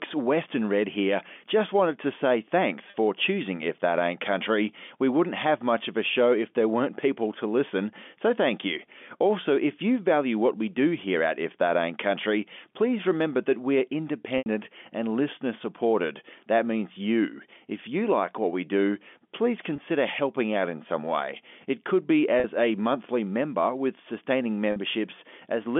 Western Red here. Just wanted to say thanks for choosing If That Ain't Country. We wouldn't have much of a show if there weren't people to listen, so thank you. Also, if you value what we do here at If That Ain't Country, please remember that we're independent and listener supported. That means you. If you like what we do, please consider helping out in some way. It could be as a monthly member with sustaining memberships as